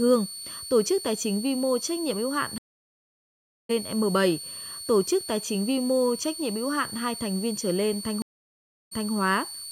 thương, Tổ chức Tài chính vi mô trách nhiệm hữu hạn lên M7, Tổ chức Tài chính vi mô trách nhiệm hữu hạn hai thành viên trở lên Thanh Hóa